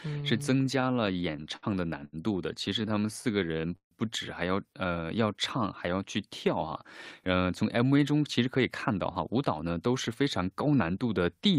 是增加了演唱的难度的。其实他们四个人不止还要呃要唱，还要去跳哈，呃，从 MV 中其实可以看到哈，舞蹈呢都是非常高难度的地